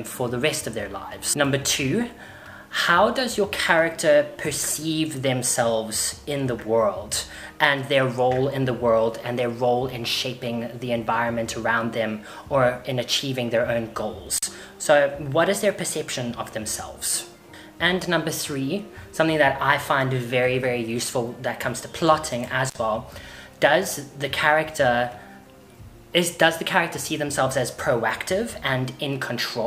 for the rest of their lives? Number two, how does your character perceive themselves in the world and their role in the world and their role in shaping the environment around them or in achieving their own goals? So, what is their perception of themselves? And number three, something that I find very, very useful that comes to plotting as well. Does the character is does the character see themselves as proactive and in control